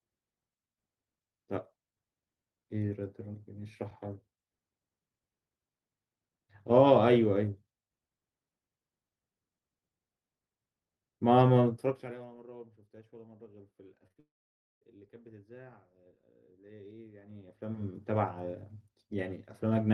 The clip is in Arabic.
لا إيه رد ممكن يشرحها آه أيوه أيوه ما ما اتفرجتش عليها ولا مرة ولا ما شفتهاش ولا مرة غير في الأفلام اللي كانت بتتذاع آه، آه، اللي هي إيه يعني أفلام تبع آه، يعني أفلام